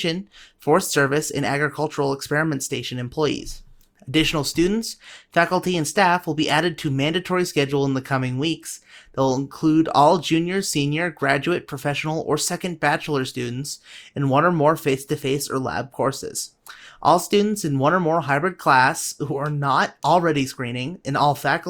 Forest Service, and Agricultural Experiment Station employees. Additional students, faculty, and staff will be added to mandatory schedule in the coming weeks. That will include all junior, senior, graduate, professional, or second bachelor students in one or more face to face or lab courses all students in one or more hybrid class who are not already screening, and all